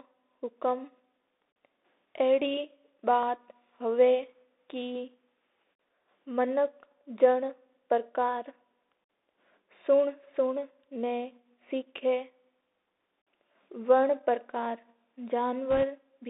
सबजिन प्रकार उ मानक सुन ना सिका उन परकर हे जनवर